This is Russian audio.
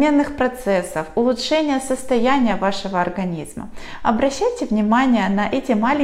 обменных процессов, улучшения состояния вашего организма. Обращайте внимание на эти маленькие